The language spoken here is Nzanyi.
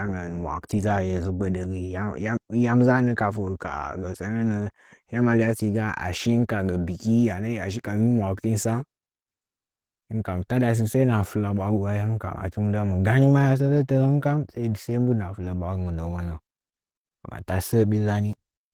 ndɨɗangən mabuki dzanya dzɨ gbədə gəi yanu dzaəanə ka vu ka gə sənə’ə alyawaschi gi ashi ka gə biki hiyashi ka vii mauktin san hɨnkan səəna fɨla ɓwag u ai hɨnkam achi mɨ ndən mɨ gani maya sətə tə’ə kam sai dai hɨna fɨla ɓwa mɨndəunə ngən ma tasə sə ɓillani